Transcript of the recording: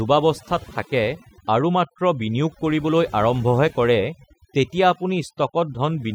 যুৱাৱস্থাত থাকে আৰু মাত্ৰ বিনিয়োগ কৰিবলৈ আৰম্ভহে কৰে, তেতিয়া আপুনি ষ্টকত ধন